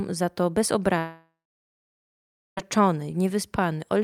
za to bez obrazu, urzeczony, niewyspany,